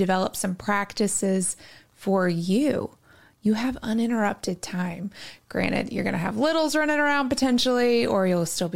develop some practices for you. You have uninterrupted time. Granted, you're going to have littles running around potentially, or you'll still be